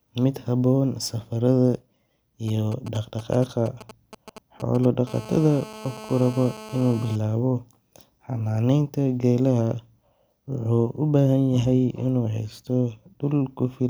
mid habon saqarada iyo daqdaqaqa, xola daqatadha qofki rabo inu bilabto xananeynta gelaha wuxu ubahanyahay inu helo dul kufilan